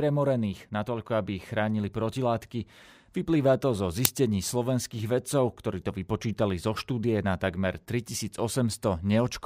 premorených, natoľko aby ich chránili protilátky. Vyplýva to zo zistení slovenských vedcov, ktorí to vypočítali zo štúdie na takmer 3800 neočkovaných